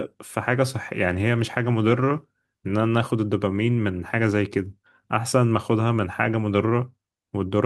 في حاجة صح يعني هي مش حاجة مضرة إن أنا آخد الدوبامين من حاجة زي كده أحسن ما آخدها من حاجة مضرة وتضر